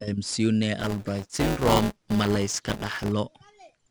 McCune Albright syndrome ma la iska dhaxlo?